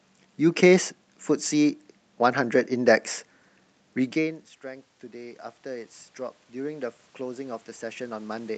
U K's Footsie one hundred Index regained strength today after its drop during the closing of the session on Monday